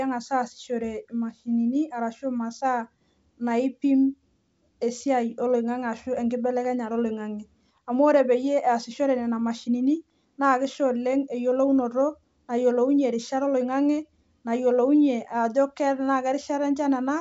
engas aasihore imashinini ashu imasaa naipim esiai olingange ashu enkbelekenyata olingange amu ore peasishore nena mashinini naa kisho oleng eyiolounoto nayiolounyie irishat oloingange , nayiolounyie tenaa kerishta enchan ena